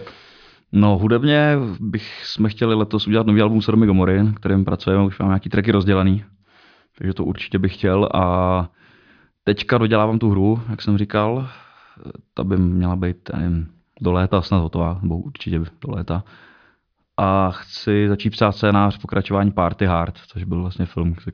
No, hudebně bych jsme chtěli letos udělat nový album Sodomy Gomory, na kterém pracujeme, už mám nějaký tracky rozdělaný. Takže to určitě bych chtěl a teďka dodělávám tu hru, jak jsem říkal. Ta by měla být, nevím, do léta snad hotová, nebo určitě do léta. A chci začít psát scénář pokračování Party Hard, což byl vlastně film, se